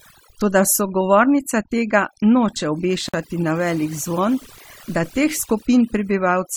Toda sogovornica tega noče obešati na veliki zvon, da teh skupin prebivalcev